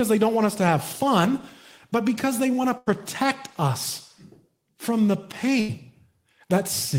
they don't want us to have fun, but because they want to protect us from the pain that sin